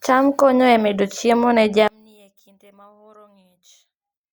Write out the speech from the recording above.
cham konyo e medo chiemo ne jamni e kinde ma oro ng'ich